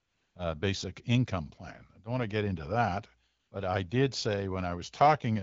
uh, basic income plan. I don't want to get into that, but I did say when I was talking,